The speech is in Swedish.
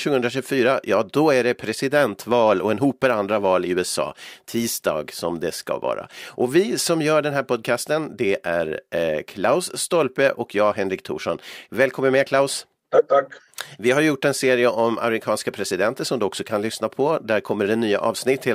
2024, ja då är det presidentval och en hoper andra val i USA. Tisdag som det ska vara. Och vi som gör den här podcasten, det är eh, Klaus Stolpe och jag Henrik Thorsson. Välkommen med Klaus! Tack, tack! Vi har gjort en serie om amerikanska presidenter som du också kan lyssna på. Där kommer det nya avsnitt hela